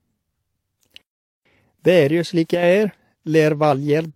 - Det er jo slik jeg er, ler Valgerd.